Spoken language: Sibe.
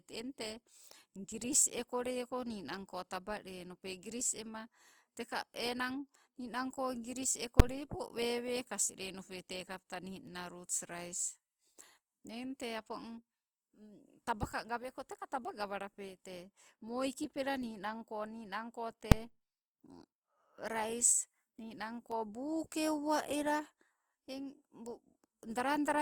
eng tee giris ekoo lema tabaa lenupe, giris ema teka enang ninangko giris eko ninang lepo wewekas lepupe tekapata enang ruts rais. Eng tee opong taba ikipela ninangko rais buu ke uwa ella eng